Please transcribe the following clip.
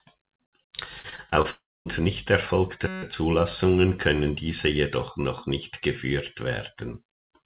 Auf Grund nicht erfolgter Zulassungen können diese jedoch noch nicht geführt werden.